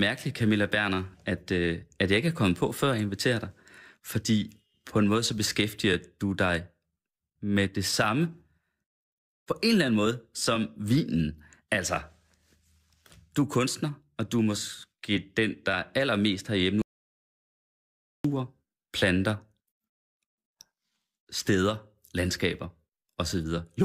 mærkeligt, Camilla Berner, at, øh, at jeg ikke er kommet på, før jeg inviterer dig. Fordi på en måde så beskæftiger du dig med det samme, på en eller anden måde, som vinen. Altså, du er kunstner, og du er måske den, der allermest herhjemme nu natur, planter, steder, landskaber osv.